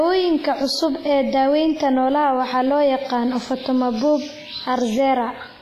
Dawooyinka cusub ee daawaynta noolaha waxa loo yaqaan ofatumumab (Arzerra).